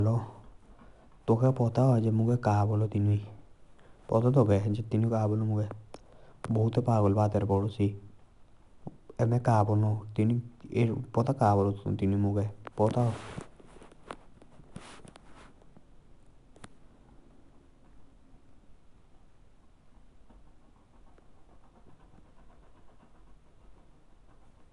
आ टोंके पता आ। पता का बोलो तुनिए मुखे। पता आ।